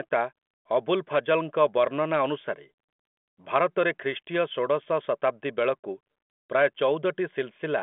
ପ୍ରଣେତା ଅବୁଲ୍‌ଫାଜଲ୍‌ଙ୍କ ବର୍ଣ୍ଣନା ଅନୁସାରେ ଭାରତରେ ଖ୍ରୀଷ୍ଟୀୟ ଷୋଡ଼ଶ ଶତାବ୍ଦୀ ବେଳକୁ ପ୍ରାୟ ଚଉଦଟି ସିଲସିଲା